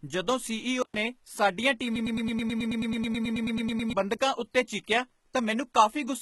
ਜਦੋਂ ਸੀ.ਈ.ਓ. ਨੇ ਸਾਡੀਆਂ ਟੀਮਾਂ ਪ੍ਰਬੰਧਕਾਂ ਉੱਤੇ ਚੀਕਿਆ ਤਾਂ ਮੈਨੂੰ ਕਾਫ਼ੀ